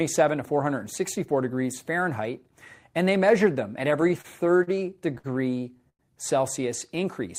77 to 464 degrees Fahrenheit, and they measured them at every 30 degree Celsius increase.